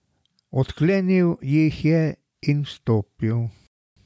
Odklenil jih je in vstopil.